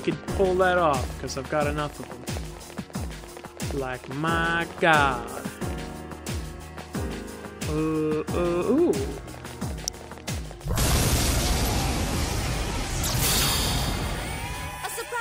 could pull that off, because I've got enough of them. Like, my god. Uh, uh, ooh. A surprise